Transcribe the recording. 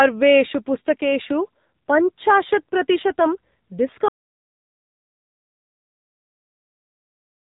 सर्वेषु पुस्तकेषु पञ्चाशत् प्रतिशतं डिस्कौण्ट्